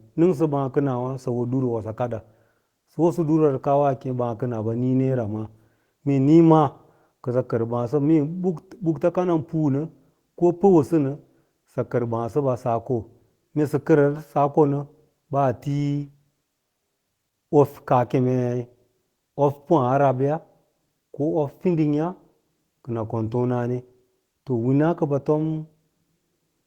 nəngse baa kənaawan sə wo duru wosə kada, sə wosə ɗur wosə kadiwa a kene baa kənaba nii nera, maa, mee nii maa kər baasəba mee ɓukta kana pu nə ko mee sə kərər saa konə baa ti ofe kaa kemei ofe pu ahaa rabya ko of fidingya kənə kon tonane winaa kə bə tom